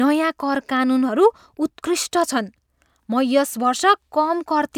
नयाँ कर कानुनहरू उत्कृष्ट छन्! म यस वर्ष कम कर